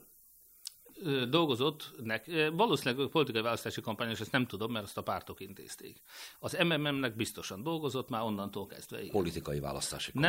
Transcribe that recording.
dolgozott, nek, valószínűleg politikai választási kampány, és ezt nem tudom, mert azt a pártok intézték. Az MMM-nek biztosan dolgozott már onnantól kezdve. Igen. Politikai választási kampány.